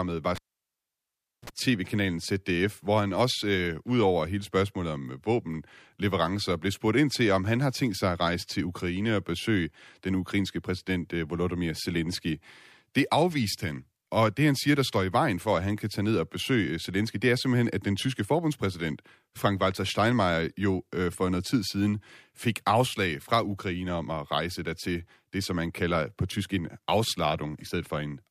Var tv-kanalen ZDF, hvor han også, øh, ud over hele spørgsmålet om våbenleverancer, blev spurgt ind til, om han har tænkt sig at rejse til Ukraine og besøge den ukrainske præsident øh, Volodymyr Zelensky. Det afviste han. Og det, han siger, der står i vejen for, at han kan tage ned og besøge øh, Zelensky, det er simpelthen, at den tyske forbundspræsident, Frank-Walter Steinmeier, jo øh, for noget tid siden fik afslag fra Ukraine om at rejse dertil det, som man kalder på tysk en afsladung, i stedet for en